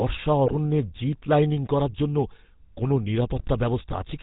বর্ষা অরণ্যে zip lining করার জন্য কোনো নিরাপত্তা ব্যবস্থা আছে